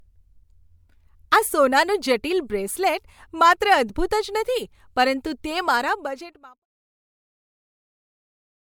આ સોનાનું જટિલ બ્રેસલેટ માત્ર અદ્ભૂત જ નથી, પરંતુ તે મારા બજેટમાં પણ સંપૂર્ણપણે બંધ બેસે છે.